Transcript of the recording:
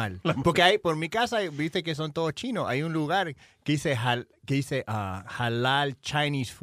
Porque hay, por mi casa, viste que son todos chinos, hay un lugar que dice, que dice ah, halal Chinese